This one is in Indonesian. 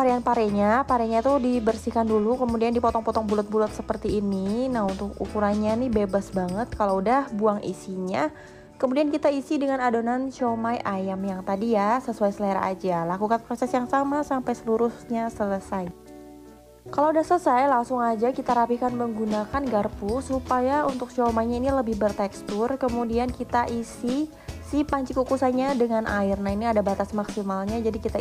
varian parenya, parenya tuh dibersihkan dulu kemudian dipotong-potong bulat-bulat seperti ini. Nah, untuk ukurannya nih bebas banget. Kalau udah buang isinya, kemudian kita isi dengan adonan siomay ayam yang tadi ya, sesuai selera aja. Lakukan proses yang sama sampai seluruhnya selesai. Kalau udah selesai, langsung aja kita rapikan menggunakan garpu supaya untuk siomaynya ini lebih bertekstur. Kemudian kita isi si panci kukusannya dengan air. Nah, ini ada batas maksimalnya jadi kita